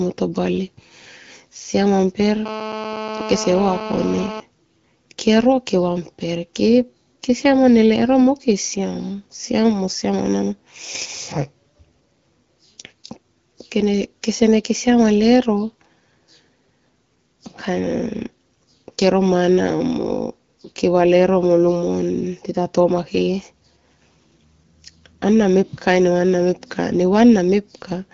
mo to bale. Siam ma mper pe kese va kone, kero ke va mper. Kesiama leuro mo ke siam, siam mo siam aunia nama. Kesene kesiam lero kiana kero mana anga mo keva lero mo lungnon mo ti tona ke ana mepka kain neva na mepka neva na mepka.